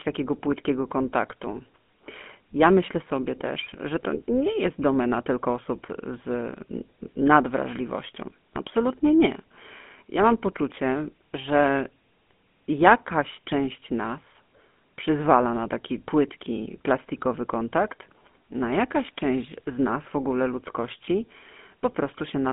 takiego płytkiego kontaktu. Ja myślę sobie też, że to nie jest domena tylko osób z nadwrażliwością. Absolutnie nie. Ja mam poczucie, że jakaś część nas przyzwala na taki płytki, plastikowy kontakt, na jakaś część z nas w ogóle ludzkości po prostu się na